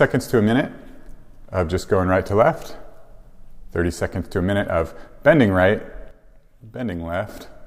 seconds to a minute of just going right to left, 30 seconds to a minute of bending right, bending left,